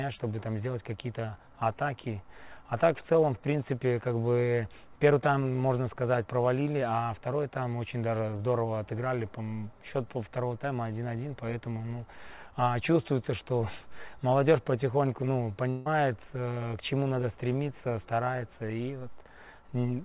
мяч, чтобы там сделать какие-то атаки. А так в целом, в принципе, как бы первый там, можно сказать, провалили, а второй там очень даже здорово отыграли. по Счет по второго тайма 1-1, поэтому ну, а, чувствуется, что молодежь потихоньку ну, понимает, э, к чему надо стремиться, старается. И вот